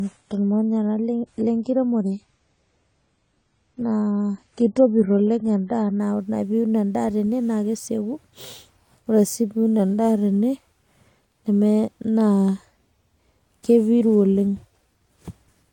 irmanyara lenkiremore. Naa kitobir oleng' endaa amu ore ake piun endaa tene, na keseku. Ore si piun endaa tene, neme naa kepiru oleng'.